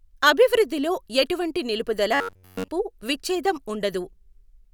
అభివృద్ధిలో ఎటువంటి నిలుపుదల, తెంపు, విఛ్ఛేదం ఉండదు.